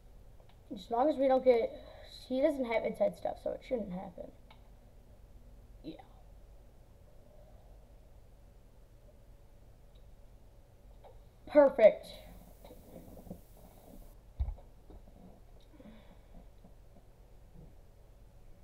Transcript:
long as we don't get... He doesn't have inside stuff, so it shouldn't happen. Yeah. Perfect.